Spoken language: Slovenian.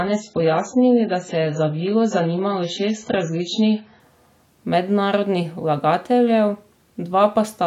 danes pojasnili, da se je za vilo zanimalo šest različnih mednarodnih vlagateljev, dva pa sta